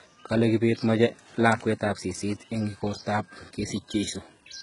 Kale kibet mache lakwet ab seset eng igorta ab kesich jeiso